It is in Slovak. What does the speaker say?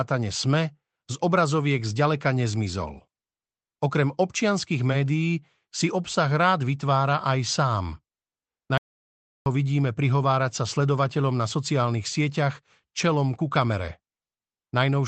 vrátane SME, z obrazoviek zďaleka nezmizol. Okrem občianských médií si obsah rád vytvára aj sám. ho vidíme prihovárať sa sledovateľom na sociálnych sieťach čelom ku kamere. Najnovšie